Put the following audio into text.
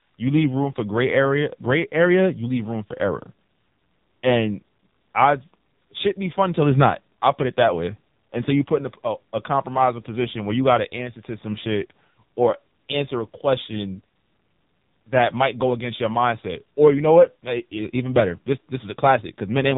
you leave room for gray area. Gray area, you leave room for error. And I shit be fun till it's not. I put it that way. Until you put in a, a, a compromising position where you got to answer to some shit or answer a question that might go against your mindset. Or you know what? Even better. This this is a classic because men and